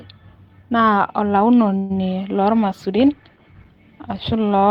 na olaunono o masurun ashu lo